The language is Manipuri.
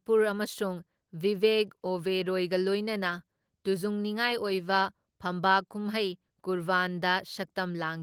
ꯀꯥꯄꯨꯔ ꯑꯃꯁꯨꯡ ꯕꯤꯕꯦꯛ ꯑꯣꯕꯦꯔꯣꯏꯒ ꯂꯣꯏꯅꯅ ꯇꯨꯖꯨꯡꯅꯤꯉꯥꯏ ꯑꯣꯏꯕ ꯐꯝꯕꯥꯛ ꯀꯨꯝꯍꯩ ꯀꯨꯔꯕꯥꯟꯗ ꯁꯛꯇꯝ